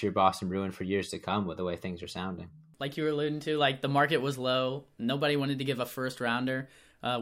Boston Bruin for years to come with the way things are sounding like you were alluding to like the market was low nobody wanted to give a first rounder uh,